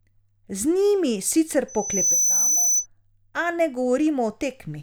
Z njimi sicer poklepetamo, a ne govorimo o tekmi.